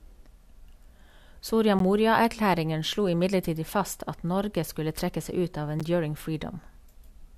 Soria Moria-erklæringen slo imidlertid fast at Norge skulle trekke seg ut av Enduring Freedom.